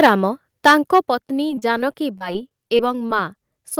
ତାଙ୍କ ପତ୍ନୀ ଜାନକୀ ବାଈ ଏବଂ ମାଆ